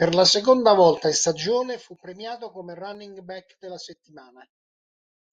Per la seconda volta in stagione fu premiato come running back della settimana.